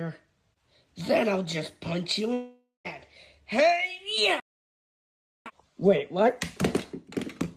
Then I'll just punch you instead. Hey, yeah! Wait, what?